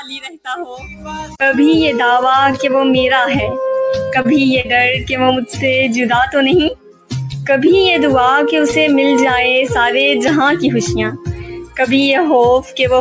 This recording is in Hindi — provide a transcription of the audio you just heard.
हाली रहता हो कभी ये दावा कि वो मेरा है कभी ये डर कि वो मुझसे जुदा तो नहीं कभी ये दुआ कि उसे मिल जाए सारे जहाँ की खुशियाँ कभी ये खौफ कि वो